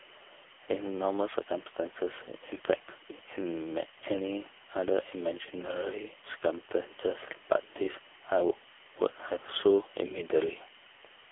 in normal circumstances in fact in any other imaginary circumstances but this I would would have sued immediately